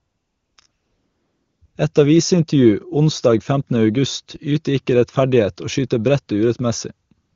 Et avisintervju (onsdag 15. august) yter ikke rettferdighet og skyter bredt og urettmessig.